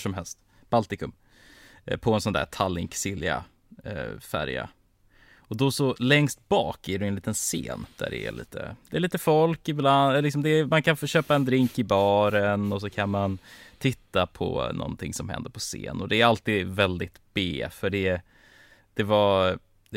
som helst, Baltikum. Eh, på en sån där Tallink-Silja eh, färja och då så längst bak är det en liten scen där det är lite, det är lite folk ibland, liksom är, man kan få köpa en drink i baren och så kan man titta på någonting som händer på scen och det är alltid väldigt B för det, det var, det,